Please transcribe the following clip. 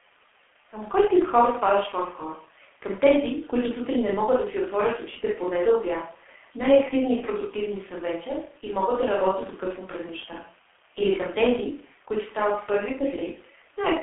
Към кой тип хора спадаш по-скоро? Към тези, които сутрин не могат да си отворят очите поне до обяд, най-активни и продуктивни са вечер и могат да работят до късно през нощта. Или към тези, които стават с първи петли, най-активни